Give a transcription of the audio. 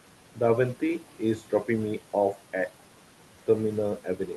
Davante is dropping me off at Terminal Avenue